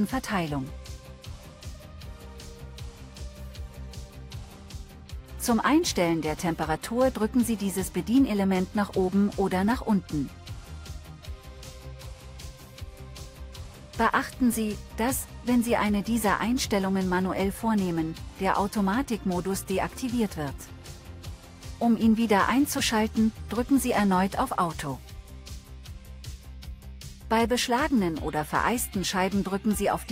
Verteilung. Zum Einstellen der Temperatur drücken Sie dieses Bedienelement nach oben oder nach unten. Beachten Sie, dass, wenn Sie eine dieser Einstellungen manuell vornehmen, der Automatikmodus deaktiviert wird. Um ihn wieder einzuschalten, drücken Sie erneut auf Auto. Bei beschlagenen oder vereisten Scheiben drücken Sie auf